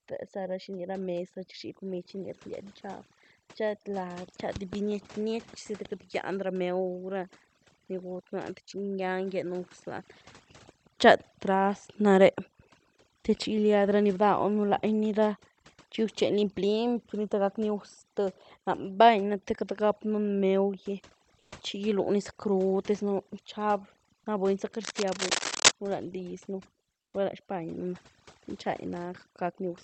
za ra xiny, ra mez ra txi rxy comid txi nii rndya nxab, txyad lady txiady, binietx-binietx zy te queity gýan ra mew ra, ni gutnony, te txi ngyany gyenw gus lany, txady trast na’re, te txi ndyad rani bdawnu la’yny ra, txutxeby, limpy-limpy ny te gaknii gus zth’, láan-bany na’ te queity gap nu’ mew gy, txi gylwy ny zacruu, ta zynoo’ nxab náah buny-"zya queity rzya un lany-liz nú"- gula’ lany-xbany nu’ na, txi txay gacnii gus.